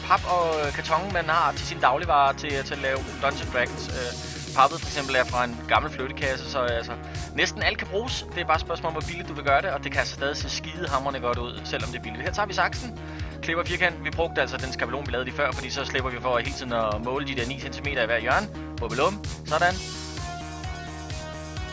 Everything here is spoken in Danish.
pap og øh, karton, man har til sin dagligvarer til, til at lave Dungeons Dragons. Øh. Pappet for eksempel er fra en gammel flyttekasse, så altså, næsten alt kan bruges. Det er bare et spørgsmål om, hvor billigt du vil gøre det, og det kan altså stadig se skide hammerne godt ud, selvom det er billigt. Her tager vi saksen, klipper firkanten. Vi brugte altså den skabelon, vi lavede lige før, fordi så slipper vi for at hele tiden at måle de der 9 cm i hver hjørne. Bubbelum. Sådan.